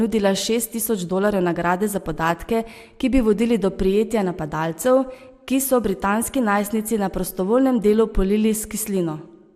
ponudila šest tisoč dolarjev nagrade za podatke, ki bi vodili do prijetja napadalcev, ki so britanski najstnici na prostovoljnem delu polili s kislino.